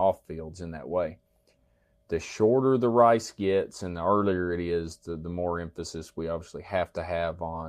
off fields in that way. The shorter the rice gets and the earlier it is, the, the more emphasis we obviously have to have on